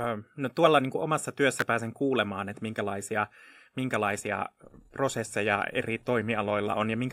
öö, no tuolla niin kuin omassa työssä pääsen kuulemaan, että minkälaisia minkälaisia prosesseja eri toimialoilla on ja